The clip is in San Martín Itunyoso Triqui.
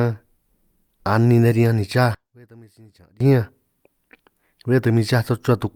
anin nej riñanj ni xáj bé tan min si ninj xiñan' riñánj, bé ta min xaj rruhua